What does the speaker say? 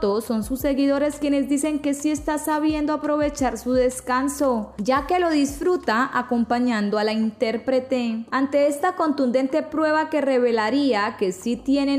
son sus seguidores quienes dicen que sí está sabiendo aprovechar su descanso, ya que lo disfruta acompañando a la intérprete. Ante esta contundente prueba que revelaría que si tienen